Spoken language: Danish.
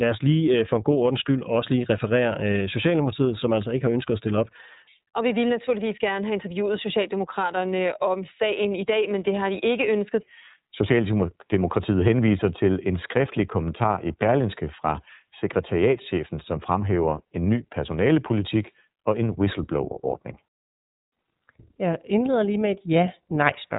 os lige øh, for en god ordens skyld også lige referere øh, Socialdemokratiet, som altså ikke har ønsket at stille op. Og vi ville naturligvis gerne have interviewet Socialdemokraterne om sagen i dag, men det har de ikke ønsket. Socialdemokratiet henviser til en skriftlig kommentar i Berlinske fra sekretariatschefen, som fremhæver en ny personalepolitik og en whistleblower-ordning. Jeg indleder lige med et ja-nej-spørgsmål.